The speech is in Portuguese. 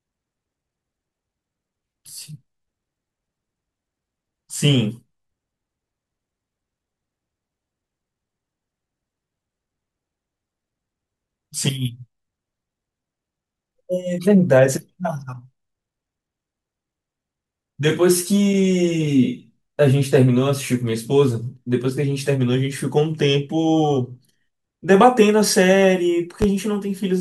Sim, Sim, sim. é verdade. Depois que a gente terminou, eu assisti com minha esposa, depois que a gente terminou, a gente ficou um tempo debatendo a série, porque a gente não tem filhos